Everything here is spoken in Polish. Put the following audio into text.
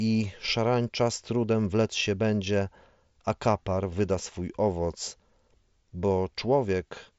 i szarańcza z trudem wlec się będzie, a kapar wyda swój owoc, bo człowiek